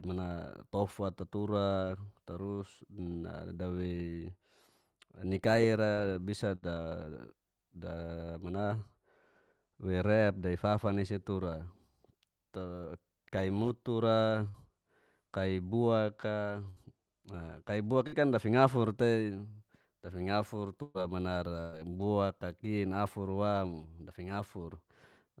mana tofat ta tura, tarus na dawei nikaira bisa da damana wei rep dawei fafan isitura. ta kai mutu ra, kai buak ka, a kai buak iakan dafingafur tei, dafingafur tura manara buak, kakin, afur wa mu dafingafur.